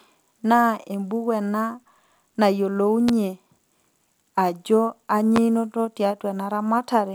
naa embuku ena nayiolounye ajo ainyoo einoto tiatua ena ramatare